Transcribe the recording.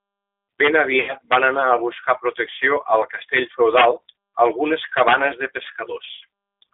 Ben aviat van anar a buscar protecció al castell feudal algunes cabanes de pescadors.